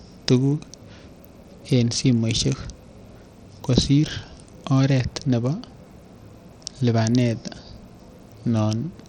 tuguk en simoisiek kosir oret nebo lipanet noton